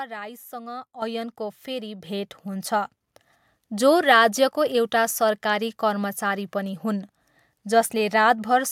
राईसँग अयनको फेरि भेट हुन्छ जो राज्यको एउटा सरकारी कर्मचारी पनि हुन्, जसले रातभर